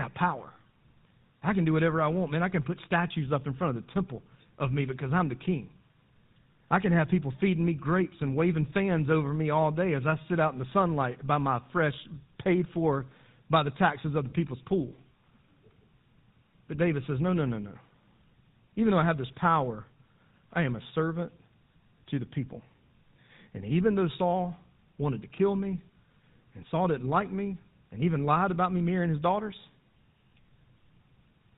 got power. I can do whatever I want, man. I can put statues up in front of the temple of me because I'm the king. I can have people feeding me grapes and waving fans over me all day as I sit out in the sunlight by my fresh, paid for by the taxes of the people's pool. But David says, No, no, no, no. Even though I have this power, I am a servant to the people. And even though Saul wanted to kill me, and Saul didn't like me, and even lied about me marrying his daughters,